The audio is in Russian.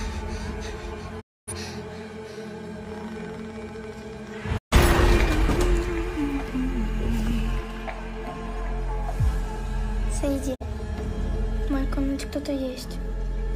Сойди. В моей комнате кто-то есть.